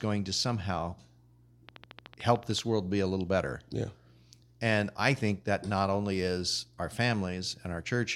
going to somehow help this world be a little better. Yeah. And I think that not only is our families and our